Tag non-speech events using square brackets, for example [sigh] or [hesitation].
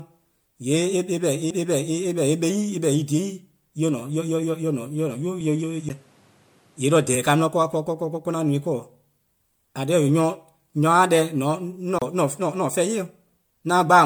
:yee' [hesitation] eh 'beh-dih en 'ye ;i :dhie: [hesitation] en 'ye :an 'nynuu: [hesitation] en 'ye-uh ya pobo: 'weh, 'di 'o 'an no-dih-eh :ne 'o, :eh :korn dhih eh 'wee' [hesitation] nyor-a deh [hesitation] 'on se-a 'ble [hesitation] 'an dele-eh 'yi-dih, 'an dhele